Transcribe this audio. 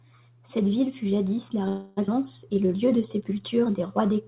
Cette ville fut jadis la résidence et le lieu de sépulture des rois